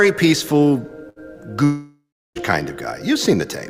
peaceful, kind of guy. You've seen the tape.